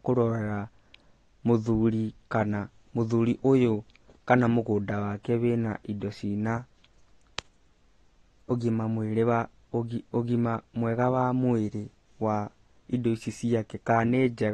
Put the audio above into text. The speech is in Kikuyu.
kũrorera mũthuri ũyũ kana mũgũnda wake wĩ na indo ciĩna ũgima mwĩrĩ wa, ũgima mwega wa mwĩrĩ wa indo ici ciake, ka nĩ njega